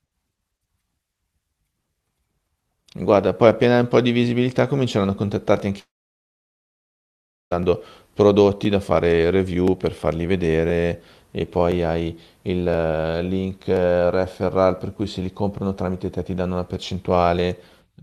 Guarda, poi appena hai un po' di visibilità cominceranno a contattarti anche mandando prodotti da fare review per farli vedere e poi hai il eh, link eh, referral per cui se li comprano tramite te ti danno una percentuale.